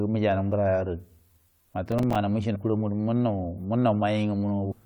mujiu nau gura yagur mar tuno muma mucha kura munau munau maaiyai nge munau